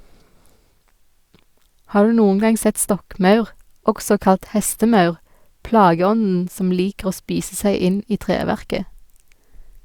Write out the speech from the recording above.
Har du noen gang sett stokkmaur, også kalt hestemaur, plageånden som liker å spise seg inn i treverket?